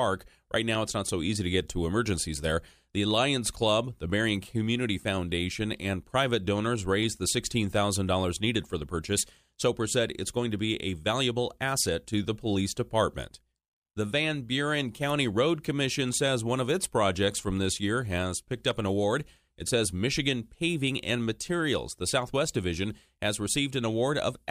Park. Right now, it's not so easy to get to emergencies there. The Lions Club, the Berrien Community Foundation, and private donors raised the $16,000 needed for the purchase. Soper said it's going to be a valuable asset to the police department. The Van Buren County Road Commission says one of its projects from this year has picked up an award. It says Michigan Paving and Materials, the Southwest Division, has received an award of